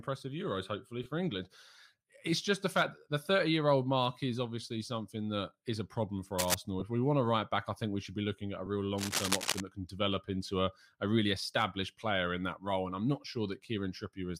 impressive Euros, hopefully for England. It's just the fact the 30 year old mark is obviously something that is a problem for Arsenal. If we want to write back, I think we should be looking at a real long term option that can develop into a, a really established player in that role. And I'm not sure that Kieran Trippier is